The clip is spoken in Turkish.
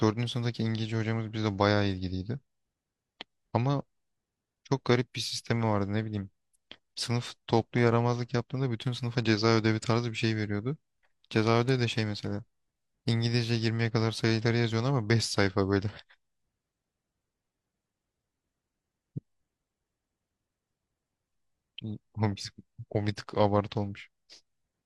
Dördüncü sınıftaki İngilizce hocamız bize bayağı ilgiliydi. Ama çok garip bir sistemi vardı ne bileyim. Sınıf toplu yaramazlık yaptığında bütün sınıfa ceza ödevi tarzı bir şey veriyordu. Ceza ödevi de şey mesela. İngilizce 20'ye kadar sayıları yazıyorsun ama 5 sayfa böyle. Komik, o bir tık abartı olmuş.